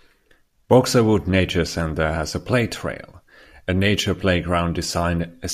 Boxerwood Nature Center has a PlayTrail, a nature playground designed